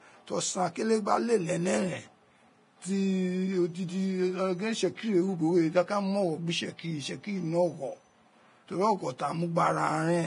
ti osan kile gba lele ene to odidi gin itsekiri e wi ubowe daka mu ogho gbe itsekeri itsekri ne ogho teri ogho ti a mu gbe ara aghan re